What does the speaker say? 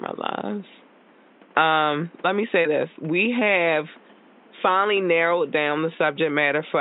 my loves. Um, let me say this: we have finally narrowed down the subject matter for